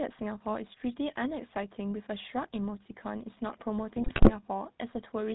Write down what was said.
that Singapore is pretty unexciting with A shrug emoticon is not promoting Singapore as A tourist